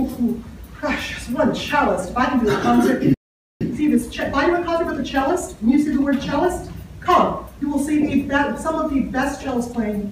who, gosh, one cellist. If I can do a concert, see this, if I do a concert with a cellist, and you see the word cellist, come. You will see the, some of the best cellists playing